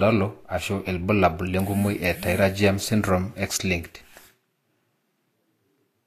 aashu ilbulabul lenkumoi e pterygium syndrome Xlinked?